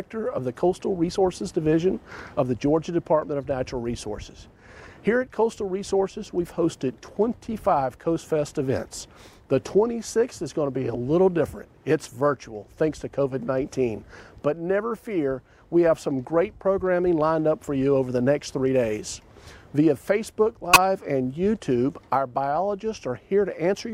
Director of the Coastal Resources Division of the Georgia Department of Natural Resources. Here at Coastal Resources, we've hosted 25 Coast Fest events. The 26th is going to be a little different. It's virtual thanks to COVID 19. But never fear, we have some great programming lined up for you over the next three days. Via Facebook Live and YouTube, our biologists are here to answer